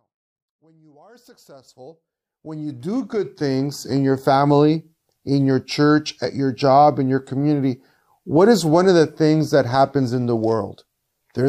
when you are successful, when you do good things in your family, in your church, at your job, in your community, what is one of the things that happens in the world? There's